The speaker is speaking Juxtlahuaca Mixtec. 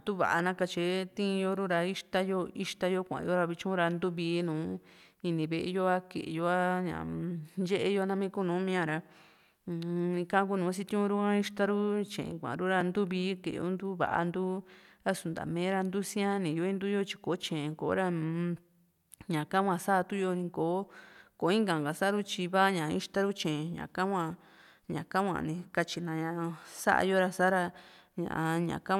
túva´a ná katye tii yo rura íxta yo íxta yo kua´yo ra vityu ra ntuu vii nùù ini ve´e yo a ke´e yo a ñaa-m ye´e yo nami kunumía ra ika kunu sitiu´n ru´ka íxta ru tye´e kua´ru ra ntú vii ke´e yo ntu va´a ntu a´su nta mee ra ntusía´ni yo intuyo tyo kò´o tye´e kora ñaka hua sá tu´yo ni ko ko inka ha ña sa´ru tyi iva ña íxtaru tye´e ñaka hua ñaka hua nikatyina ña sa´yo ra sa´ra ñaka